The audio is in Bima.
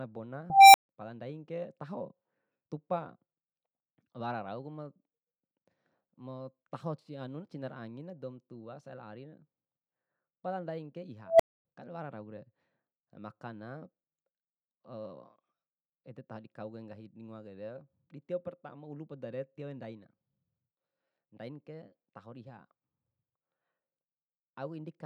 bona pala ndaike taho tupa, wara rauku ma- ma taho cinar angina doum tua saera arin, pala ndaike iha, kan wara raukure, makanya edetahoku dinggahi dingoa podare, ditio ulu tio wau ndaike ndainke iha, auku indikator